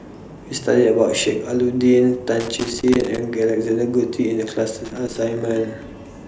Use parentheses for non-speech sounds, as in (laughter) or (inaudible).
We studied about Sheik Alau'ddin Tan Siew Sin and Alexander Guthrie in The class (hesitation) assignment